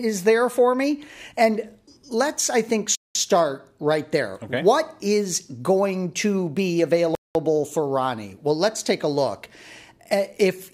is there for me. And let's, I think, start right there. Okay. What is going to be available for Ronnie? Well, let's take a look. Uh, if